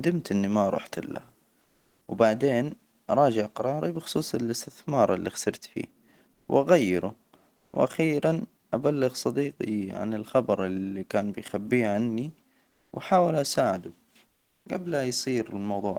وندمت إني ما رحتلها، وبعدين أراجع قراري بخصوص الإستثمار اللي خسرت فيه وأغيره، وأخيرا أبلغ صديقي عن الخبر إللي كان بيخبيه عني، وأحاول أساعده. جبل ما يصير الموضوع